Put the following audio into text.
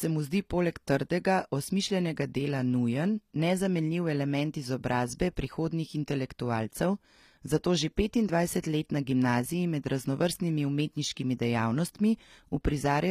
se mu zdi poleg trdega, osmišljenega dela nujen, nezamenljiv element izobrazbe prihodnjih intelektualcev, zato že petindvajset let na gimnaziji med raznovrstnimi umetniškimi dejavnostmi uprizarjajo